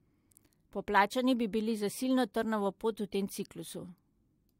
Poplačani bi bili za silno trnovo pot v tem ciklusu.